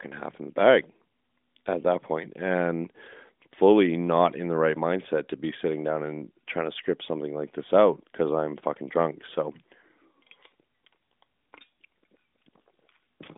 half in the bag at that point and fully not in the right mindset to be sitting down and trying to script something like this out because I'm fucking drunk. So,